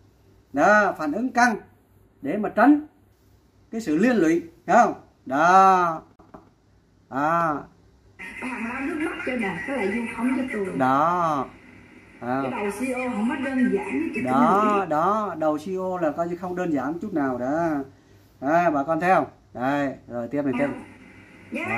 đó, phản ứng căng để mà tránh cái sự liên lụy không đó à đó nước mắt cho đạt cái lại du không cho tường đó à. cái đầu CEO không mất đơn giản cái đó đó đầu CEO là coi như không đơn giản chút nào đó à, bà con thấy không đây rồi tiếp này tiếp nha